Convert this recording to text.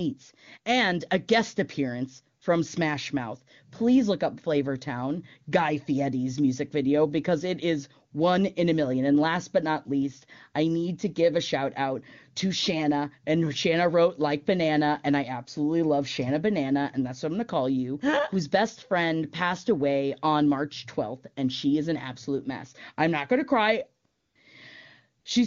meats, and a guest appearance from Smash Mouth. Please look up Flavor Town, Guy Fieri's music video, because it is one in a million. And last but not least, I need to give a shout out to Shanna. And Shanna wrote Like Banana, and I absolutely love Shanna Banana, and that's what I'm gonna call you, whose best friend passed away on March 12th, and she is an absolute mess. I'm not gonna cry. She